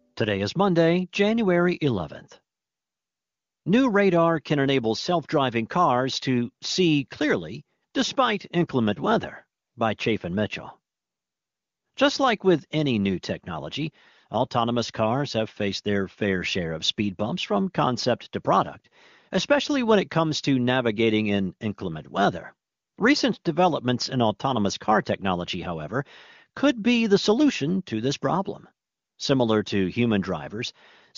Today is Monday, January 11th. New radar can enable self driving cars to see clearly despite inclement weather, by Chaffin Mitchell. Just like with any new technology, autonomous cars have faced their fair share of speed bumps from concept to product, especially when it comes to navigating in inclement weather. Recent developments in autonomous car technology, however, could be the solution to this problem. Similar to human drivers,